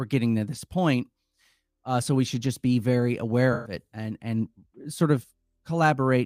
we're getting to this point, uh, so we should just be very aware it and and sort of collaborate